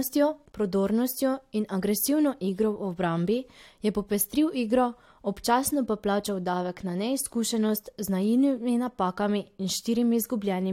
prodornostjo in agresivno igro v obrambi je popestril igro, občasno pa plačal davek na neizkušenost z naivnimi napakami in štirimi izgubljenimi